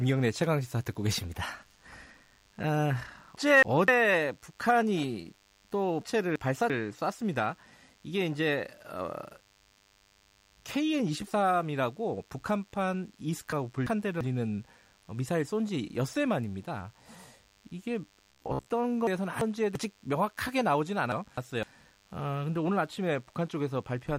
김경래 최강 시사 듣고 계십니다. 아, 어제 북한이 또 발사체를 쐈습니다. 이게 이제 어, KN-23이라고 북한판 이스칸데르라고 불리는 어, 미사일 쏜지 엿새 만입니다. 이게 어떤 건지에 대해서는 아직 명확하게 나오지는 않았어요. 어, 근데 오늘 아침에 북한 쪽에서 발표한